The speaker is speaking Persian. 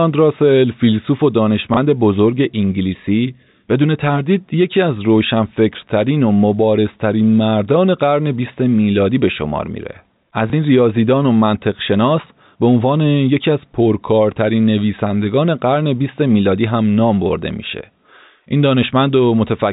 راسل فیلسوف و دانشمند بزرگ انگلیسی بدون تردید یکی از روشنفکرترین و مبارزترین مردان قرن 20 میلادی به شمار میره از این ریاضیدان و منطق شناس به عنوان یکی از پرکارترین نویسندگان قرن 20 میلادی هم نام برده میشه. این دانشمند و متفکر